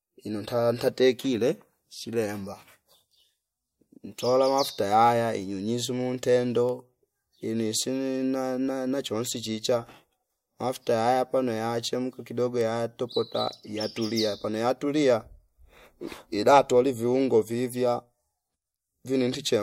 ntawaa ntatekile shile amba ntola mafuta ya- ya inyunyizu muntendo inisinina na- na- nachonsi chicha afta aya pano yachemka kidogo yatopota iyatulia pano yatulia ilatoli viungo vivya vininti